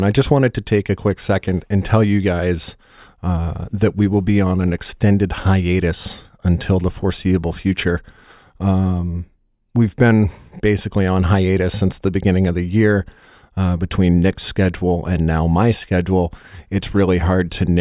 I just wanted to take a quick second and tell you guys uh, that we will be on an extended hiatus until the foreseeable future. Um, we've been basically on hiatus since the beginning of the year. Uh, between Nick's schedule and now my schedule, it's really hard to